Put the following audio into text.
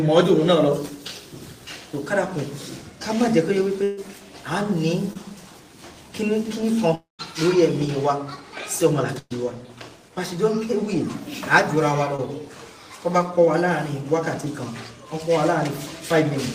náà lọ tó kára kù ká má jẹ́ pé wípé à ń ní kan lórí wa sí ọmọ wa pàṣẹjọ kéwì àádùra wa lọ tó bá wa láàrin wákàtí kan wa láàrin five